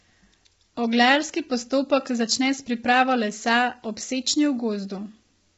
Oglarski postopek se začne s pripravo lesa ob sečnji v gozdu.